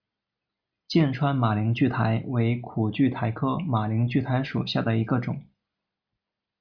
剑川马铃苣苔为苦苣苔科马铃苣苔属下的一个种。